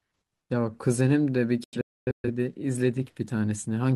ya bak kuzenim de bir kere böyle dedi izledik bir tanesini